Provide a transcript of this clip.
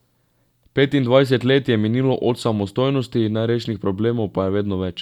Petindvajset let je minilo od samostojnosti, nerešenih problemov pa je vedno več.